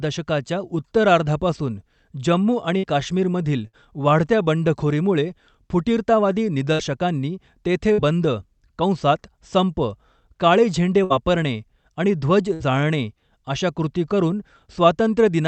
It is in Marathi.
दशकाच्या उत्तरार्धापासून जम्मू आणि काश्मीरमधील वाढत्या बंडखोरीमुळे, फुटीरतावादी निदर्शकांनी तेथे बंद कंसात संप, काळे झेंडे वापरणे आणि ध्वज जाळणे अशा कृती करून स्वातंत्र्यदिनावर